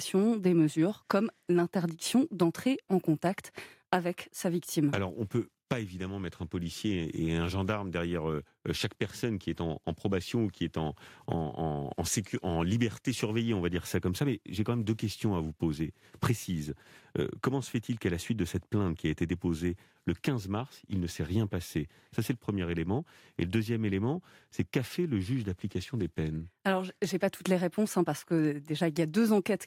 obligations, des mesures, comme l'interdiction d'entrer en contact avec sa victime. Alors, on peut pas évidemment mettre un policier et un gendarme derrière euh, euh, chaque personne qui est en, probation ou qui est en, en, en, sécu, en, liberté surveillée, on va dire ça comme ça, mais j'ai quand même deux questions à vous poser, précises. Euh, comment se fait-il qu'à la suite de cette plainte qui a été déposée le 15 mars, il ne s'est rien passé Ça, c'est le premier élément. Et le deuxième élément, c'est qu'a fait le juge d'application des peines Alors, j'ai pas toutes les réponses, hein, parce que déjà, il y a deux enquêtes